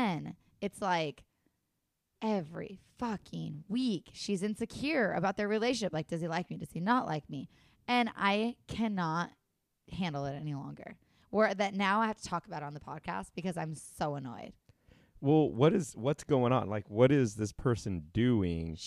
then it's like every fucking week. She's insecure about their relationship. Like, does he like me? Does he not like me? And I cannot handle it any longer. Where that now I have to talk about on the podcast because I'm so annoyed. Well, what is what's going on? Like, what is this person doing?